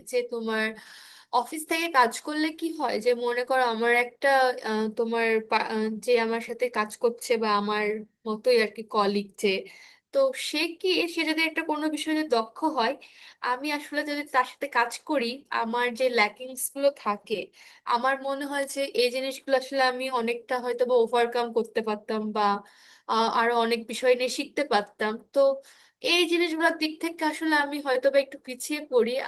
যে তোমার অফিস থেকে কাজ করলে কি হয় যে মনে করো আমার একটা আহ, তোমার পা- আহ, যে আমার সাথে কাজ করছে বা আমার মতোই আর কি কলিগ যে তো সে কি সে যদি একটা কোনো বিষয়ে দক্ষ হয় আমি আসলে যদি তার সাথে কাজ করি আমার যে ল্যাকিংস গুলো থাকে আমার মনে হয় যে এই জিনিসগুলো আসলে আমি অনেকটা হয়তো বা ওভারকাম করতে পারতাম বা আহ, আরো অনেক বিষয় নিয়ে শিখতে পারতাম তো এই জিনিসগুলোর দিক থেকে আসলে আমি হয়তো বা একটু পিছিয়ে পড়ি